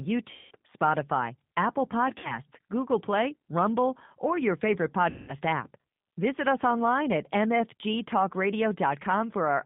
YouTube, Spotify, Apple Podcasts, Google Play, Rumble, or your favorite podcast app. Visit us online at mfgtalkradio.com for our